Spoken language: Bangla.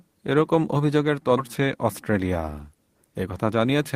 এরকম অভিযোগের তদন্ত করছে অস্ট্রেলিয়া কথা জানিয়েছেন